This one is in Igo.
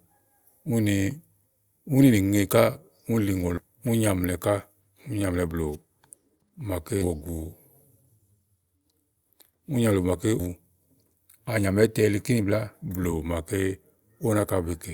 úni, úni nìŋeŋe ká únì lìí ùŋò úni nyààmlɛ ká úni nyaàmlɛ blù màaké bòo gu úni nyaàmlɛ blù màaké gu anyàmà ítɛ li kínì blàá blù màaké ówo náka be kè